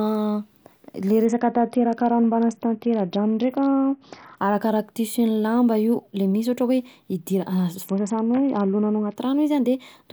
Le resaka tanteraka rano mbana sy tatera-drano ndreka: arakaraka tissun'ny lamba io, le misy ohatra hoe idira- vao sasanao alonanao anaty rano de